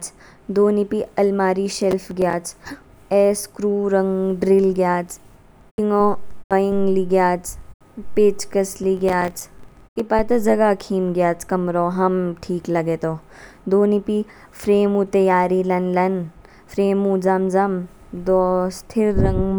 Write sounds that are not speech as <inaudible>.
दो नीपी अलमारी शेलफ गयाच, ए स्क्रु रंग ढरील गयाच, डोइंग <unintelligible> ली ग्याच, पेचकस ली ग्याच इपा ता जागा खीम ग्याच कमरो हाम ठीक लागेतो। दो नीपी फ्रेमो तयारी लान लान फ्रेमु जाम जाम दो स्थीर रंग